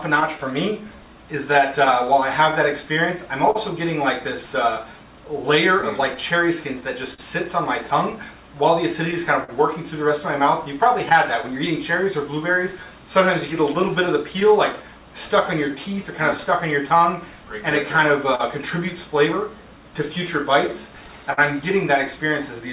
a notch for me is that uh, while I have that experience, I'm also getting like this. Uh, layer of like cherry skins that just sits on my tongue while the acidity is kind of working through the rest of my mouth. You probably had that when you're eating cherries or blueberries. Sometimes you get a little bit of the peel like stuck on your teeth or kind of stuck on your tongue, and it kind of uh, contributes flavor to future bites. And I'm getting that experience as the